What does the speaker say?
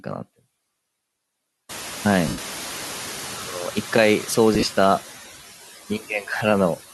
かなって。はい。あの、一回掃除した人間からの